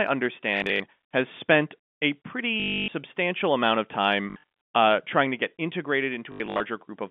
understanding, has spent a pretty substantial amount of time uh, trying to get integrated into a larger group of